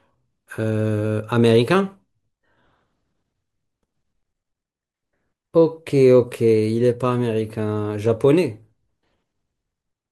euh, américain? Ok, ok. Il n'est pas américain. Japonais?